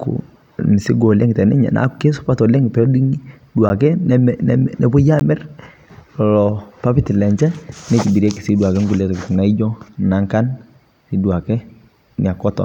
poodungii nemerii neitibiriekii nkulie tokitin naijoo nankan anaa ee cotton